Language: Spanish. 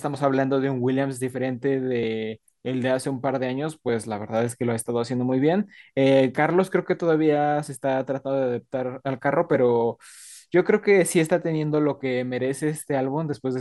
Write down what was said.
estamos hablando de un Williams diferente de... El de hace un par de años, pues la verdad es que lo ha estado haciendo muy bien. Eh, Carlos creo que todavía se está tratando de adaptar al carro, pero yo creo que sí está teniendo lo que merece este álbum después de